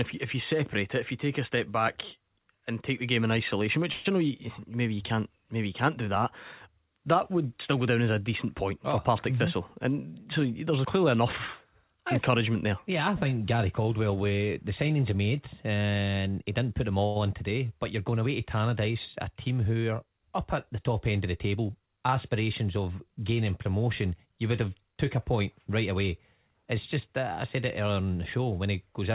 if you, if you separate it, if you take a step back and take the game in isolation, which I know you, maybe you can't, maybe you can't do that. That would still go down as a decent point oh. for Partick mm-hmm. Thistle, and so there's clearly enough encouragement there. Yeah, I think Gary Caldwell, We the signings he made, and he didn't put them all in today, but you're going away to Tannadice, a team who are up at the top end of the table, aspirations of gaining promotion, you would have took a point right away. It's just that uh, I said it earlier on the show, when he goes